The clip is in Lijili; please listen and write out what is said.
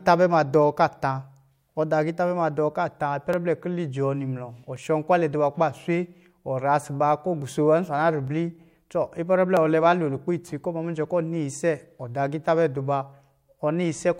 agiitā bɛ ma dɔɔ ka tā, ɔ da agiitā bɛ ma dɔɔ ka tā ipɛrɛ blɛ kili jɔɔ nimlɔ, ɔ shɔ̄ nkwalɛ di ba kuba swe, ɔ shɔ̄ nkkwalɛ di ba kuba swe, ɔ ra si ba kɔ guso ba nzwana ribli. Tɔ, ipɛrɛ blɛ ɔ lɛ ba loo lukpɛ itsi kɔ ma mijɛ kɔ niise, ɔ da agiitā bɛ di ba. ɔ niise